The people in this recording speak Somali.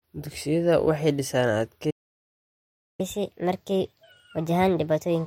Dugsiyada waxay dhisaan adkeysi marka ay wajahaan dhibaatooyinka.